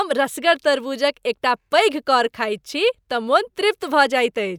रसगर तारबूजक एकटा पैघ कौर खाइत छी तँ मोन तृप्त भऽ जाइत अछि।